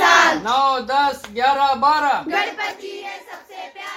साथ नौ दस ग्यारह बारह गणपति है सबसे प्यारा